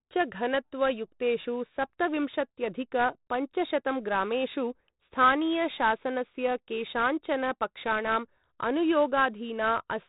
उच्चघनत्वयुक्तेषु सप्तविंशत्यधिक पञ्चशतं ग्रामेषु, स्थानीयशासनस्य केषाञ्चन पक्षाणाम् अनुयोगाधीना